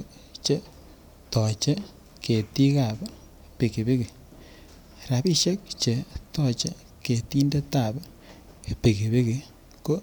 Che toche ketik ab pikipiki rabisiek Che toche ketinditap pikipiki ii ko